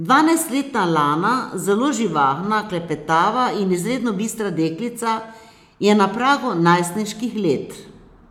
Dvanajstletna Lana, zelo živahna, klepetava in izredno bistra deklica, je na pragu najstniških let.